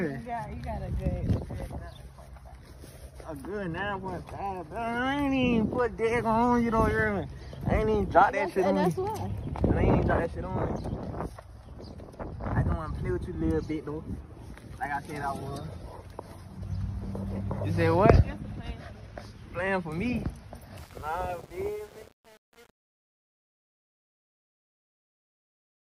me. You got, you got a good, a good 9.5. I ain't even put dick on, you don't hear me. I ain't even drop that shit on me. And that's me. Why. I ain't even drop that shit on me. I don't want to play with you a little bit though. Like I said I was. You said what? Playing for me. Nah, baby, you can't play with me like that. I do that for you.